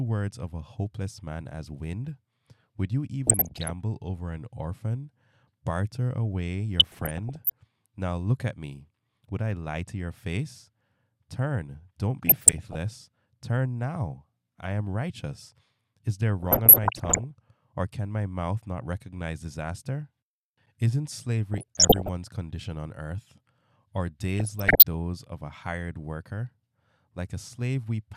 words of a hopeless man as wind? Would you even gamble over an orphan, barter away your friend? Now look at me. Would I lie to your face? Turn, don't be faithless. Turn now. I am righteous. Is there wrong on my tongue, or can my mouth not recognize disaster? Isn't slavery everyone's condition on earth, or days like those of a hired worker? Like a slave, we